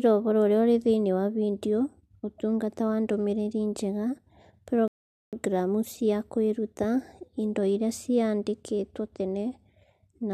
ũhoro ũrĩa ũrĩ thĩinĩ wa video, Ũtungata wa Ndũmĩrĩri Njega, programu cia kwĩruta, indo iria ciandĩkĩtwo tene, na